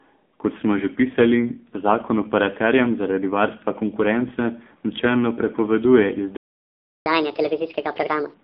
Kot smo že pisali, zakon operaterjem zaradi varstva konkurence načelno prepoveduje izdajanje televizijskega programa.